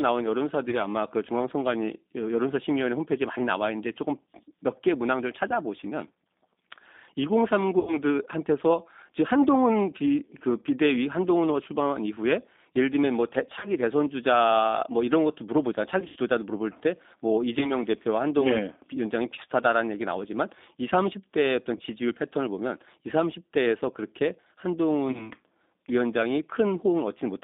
나온 여론사들이 아마 그 중앙선관위 여론사 심의위원회 홈페이지에 많이 나와 있는데 조금 몇 개 문항들을 찾아보시면 2030한테서 지금 한동훈 비, 그 비대위 한동훈 후 출범한 이후에 예를 들면 뭐 대, 차기 대선 주자 뭐 이런 것도 물어보잖아요. 차기 지도자도 물어볼 때 뭐 이재명 대표와 한동훈 네. 위원장이 비슷하다라는 얘기 나오지만 20, 30대의 어떤 지지율 패턴을 보면 20, 30대에서 그렇게 한동훈 위원장이 큰 호응을 얻지는